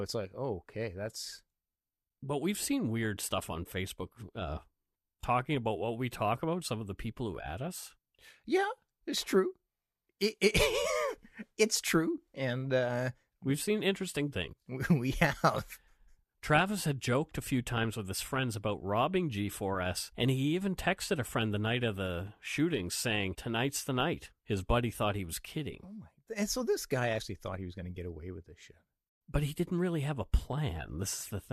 it's like, oh, okay, that's but we've seen weird stuff on Facebook uh, talking about what we talk about, some of the people who add us. Yeah, it's true. It, it, it's true. And uh, we've seen interesting things. We have. Travis had joked a few times with his friends about robbing G4S, and he even texted a friend the night of the shooting saying, Tonight's the night. His buddy thought he was kidding. Oh my. And so this guy actually thought he was going to get away with this shit. But he didn't really have a plan. This is the